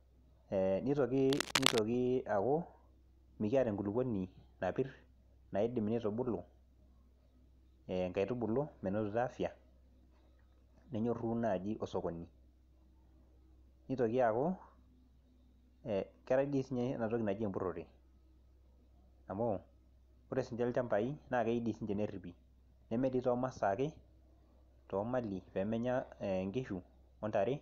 , ee nitoki , nitoki mikiata enkulupuoni napir naidim nitubulu ee nkaitubulu menotito afaya , nenyoru naji osokoni , nitoki aaku keetae sidii ninye enatoki naji empurore amu ore sininche ilchambai naa kei dii sininche neripi , nemedii toomasaa ake , toomali pemenya eenkishu ontare